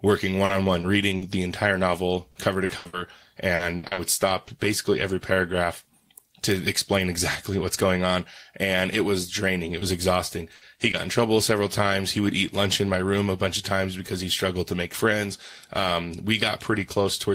working one on one, reading the entire novel cover to cover. And I would stop basically every paragraph to explain exactly what's going on. And it was draining. It was exhausting. He got in trouble several times. He would eat lunch in my room a bunch of times because he struggled to make friends. Um, we got pretty close towards